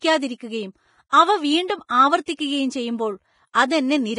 പഠിക്കാതിരിക്കുകയും അവ വീണ്ടും ആവർത്തിക്കുകയും ചെയ്യുമ്പോൾ അത് എന്നെ